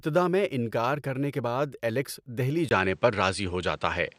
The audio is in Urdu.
ابتداء میں انکار کرنے کے بعد الیکس دہلی جانے پر راضی ہو جاتا ہے۔